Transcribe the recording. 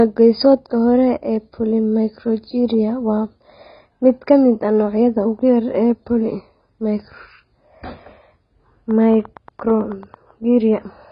Laba-geesoodka hore ee polymicrogyria waa mid ka mid ah noocyada ugu yar ee polymicrogyria.